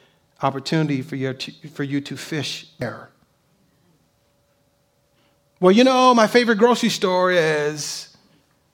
opportunity for, your to, for you to fish there. Well, you know, my favorite grocery store is.